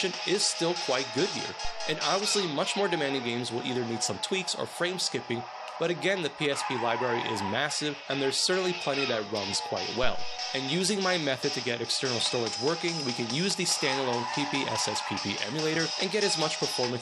is still quite good here, and obviously much more demanding games will either need some tweaks or frame skipping but again, the PSP library is massive, and there's certainly plenty that runs quite well. And using my method to get external storage working, we can use the standalone PPSSPP emulator and get as much performance